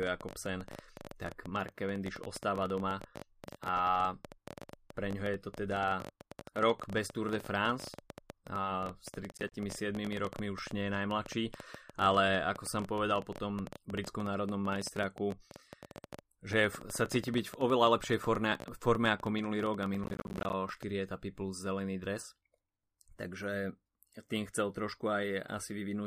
Jakobsen, uh, tak Mark Cavendish ostáva doma a pre ňo je to teda rok bez Tour de France a s 37 rokmi už nie je najmladší, ale ako som povedal tom britskom národnom majstraku, že sa cíti byť v oveľa lepšej forme, forme ako minulý rok a minulý rok bral 4 etapy plus zelený dres. Takže tým chcel trošku aj asi vyvinúť